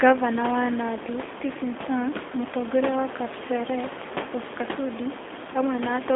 Ngavana wa Nandi Stephen Sang, mũtongoria wa Kapseret Oscar Sudi hamwe na